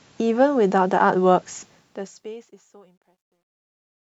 even without the artworks the space is so impressive